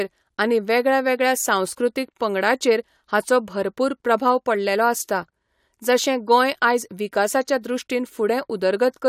आनी वेगळ्या वेगळ्या सांस्कृतीक पंगडाचेर हाचो भरपूर प्रभाव पडलेलो आसता. जशें गोंय आयज विकासाच्या दृश्टीन फुडें उदरगत